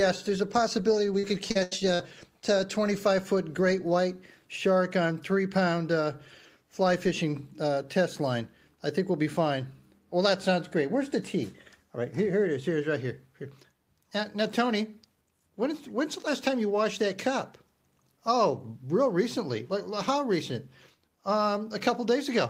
Yes, there's a possibility we could catch uh, a uh, 25 foot great white shark on three pound uh, fly fishing uh, test line. I think we'll be fine. Well, that sounds great. Where's the tea? All right, here, here it is. Here it is right here. here. Now, now, Tony, when is, when's the last time you washed that cup? Oh, real recently. Like, how recent? Um, a couple days ago.